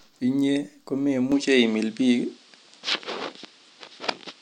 Inye komemuche imil biik i?